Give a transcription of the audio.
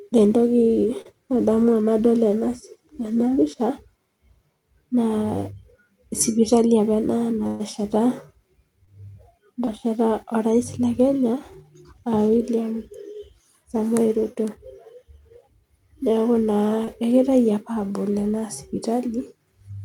Ore entoki nadamu tenadol ena pisha. naa sipitali apa ena natesheta orais le kenya.aa William samoei ruto. naa kegirae apa aabol ena sipitali